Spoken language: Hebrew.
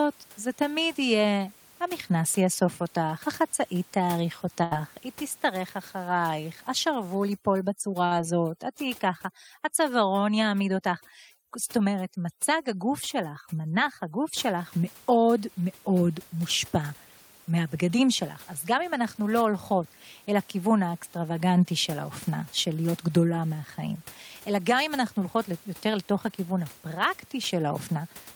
הזאת, זה תמיד יהיה, המכנס יאסוף אותך, החצאית תעריך אותך, היא תשתרך אחרייך, השרוול ייפול בצורה הזאת, את תהיי ככה, הצווארון יעמיד אותך. זאת אומרת, מצג הגוף שלך, מנח הגוף שלך, מאוד מאוד מושפע מהבגדים שלך. אז גם אם אנחנו לא הולכות אל הכיוון האקסטרווגנטי של האופנה, של להיות גדולה מהחיים, אלא גם אם אנחנו הולכות יותר לתוך הכיוון הפרקטי של האופנה,